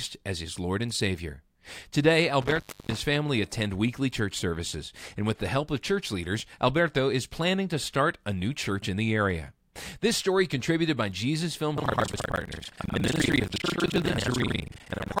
as his Lord and Savior. Today, Alberto family attend weekly church services, and with the help of church leaders, Alberto is planning to start a new church in the area. This story contributed by Jesus Film Harvest Partners, a ministry of the Church of the Nazarene, and a